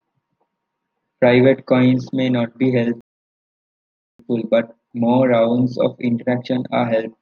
Private coins may not be helpful, but more rounds of interaction are helpful.